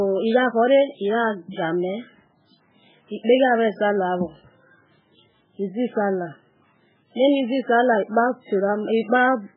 igakhore, iya gio ame. llopegia wo itsi sallah. khozi salleh nani si sallah ikpa